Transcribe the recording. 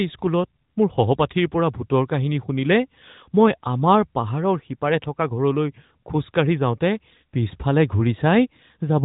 স্কুলত মোৰ সহপাঠীৰ পৰা ভূতৰ কাহিনী শুনিলে মই আমাৰ পাহাৰৰ সিপাৰে থকা ঘৰলৈ খোজকাঢ়ি যাওঁতে পিছফালে ঘূৰি চাই